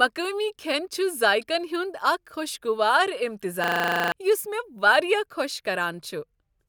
مقٲمی کھین چھ ذایقن ہند اکھ خوشگوار امتزاج یس مےٚ واریاہ خوش کران چھ ۔